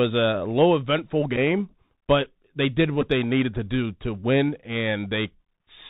was a low eventful game, but they did what they needed to do to win, and they